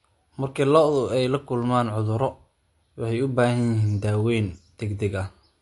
Marka lo'du ay la kulmaan cudurro, waxay u baahan yihiin daaweyn degdeg ah.